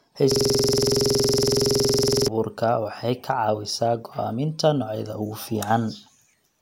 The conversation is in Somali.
Haysashada abuurka waxay ka caawisaa go'aaminta noocyada ugu fiican.